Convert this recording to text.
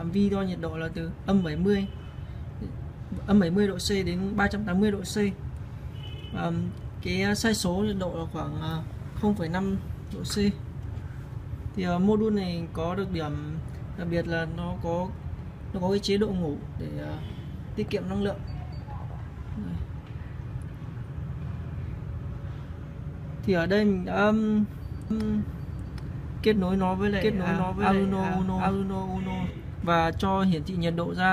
phạm vi đo nhiệt độ là từ âm 70 âm 70 độ C đến 380 độ C và cái ờ, sai số nhiệt độ là khoảng 0,5 ờ, độ C thì uh, module này có đặc điểm đặc biệt là nó có nó có cái chế độ ngủ để uh, tiết kiệm năng lượng thì ở đây mình đã um, kết nối nó với lại uh, Arduino Uno và cho hiển thị nhiệt độ ra